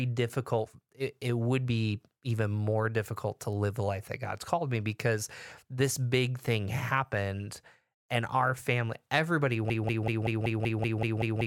difficult. It, would be even more difficult to live the life that God's called me because this big thing happened and our family, everybody went